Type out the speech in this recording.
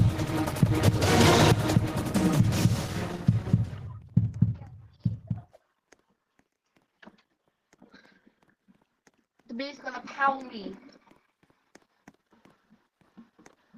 The bee's gonna pound me.